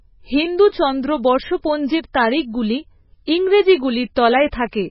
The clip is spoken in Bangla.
হিন্দু চন্দ্র বর্ষপঞ্জির তারিখগুলি ইংরেজিগুলির তলায় থাকে।